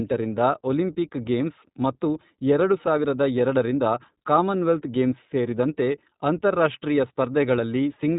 ಎಂಬತ್ತೆಂಟರಿಂದ Olympic Games ಮತ್ತು ಎರಡು ಸಾವಿರದ ಎರಡರಿಂದ ಕಾಮನ್ವೆಲ್ತ್ ಗೇಮ್ಸ್ ಸೇರಿದಂತೆ ಅಂತಾರಾಷ್ಟ್ರೀಯ ಸ್ಪರ್ಧೆಗಳಲ್ಲಿ